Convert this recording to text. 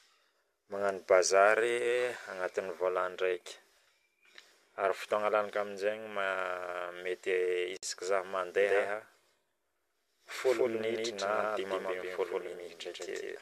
mangano bazare agnatin volandraiky ary fitoagna laniko aminjegny mety 10 na 15 minitra aje